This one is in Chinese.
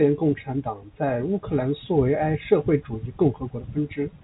联共产党在乌克兰苏维埃社会主义共和国的分支。